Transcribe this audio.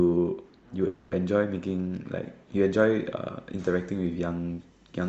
you you enjoy making like you enjoy uh interacting with young young